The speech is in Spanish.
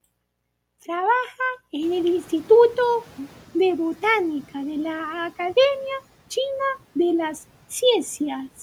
Trabaja en el "Instituto de Botánica", de la Academia China de las Ciencias.